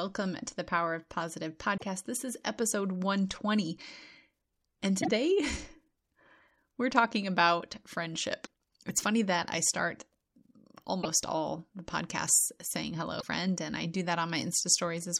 Welcome to the Power of Positive podcast. This is episode 120. And today we're talking about friendship. It's funny that I start almost all the podcasts saying hello, friend, and I do that on my Insta stories as